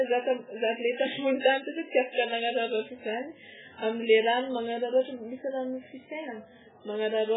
za tam- za le tambonin'ny tany teto tsy afaka nanararaotra izany am'le rano magnararaotra misy rano fisaihana, manararaotra